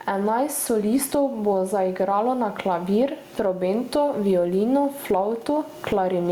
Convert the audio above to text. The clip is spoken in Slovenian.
Enajst solistov bo zaigralo na klavir, trobento, violino, flavto, klarinet,